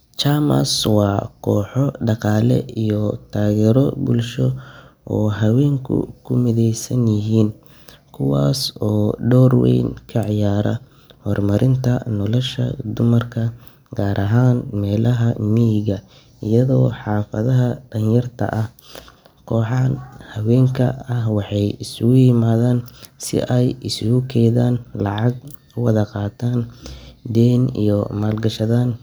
Waa kooxo daqaale iyo taagero bulsho oo habeenka kumideesan yihiin, koxahan waxeey iskuugu imaadan inaay howl gashadaan